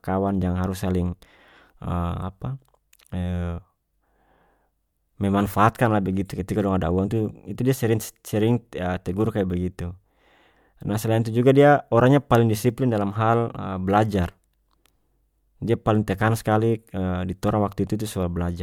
kawan jang harus saling apa memanfaatkanlah begitu ketika dong ada uang tu itu dia sering s- sering yah tegur kaya begitu nah selain itu juga dia orangnya paling disiplin dalam hal blajar dia paling tekan skali kaya di torang waktu itu tu soal blajar